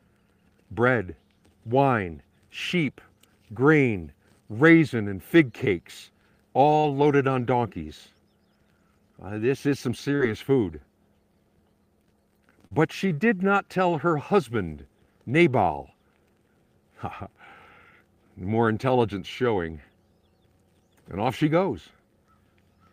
bread, wine, sheep, grain, raisin, and fig cakes all loaded on donkeys. Uh, this is some serious food. But she did not tell her husband, Nabal. More intelligence showing. And off she goes.